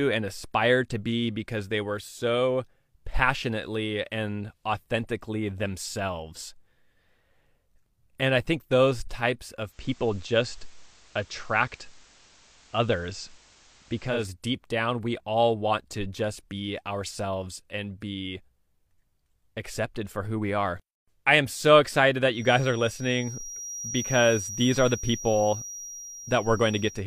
and aspired to be because they were so passionately and authentically themselves. And I think those types of people just attract others because deep down we all want to just be ourselves and be accepted for who we are. I am so excited that you guys are listening because these are the people that we're going to get to